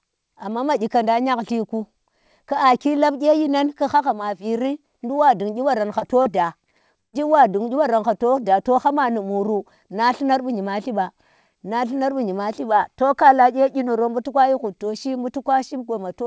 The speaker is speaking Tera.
amma makyikadang nyanllirku, ku aki la kye nyinan ku hahha ma biri, ndul wan dung kyi ba ran hha to da to ha mani muru nallunar bu nyimabti ba na llunar bu nyimabti ba, to khala kye yiniri bu toka shi hud to shi, bu tuka shi goma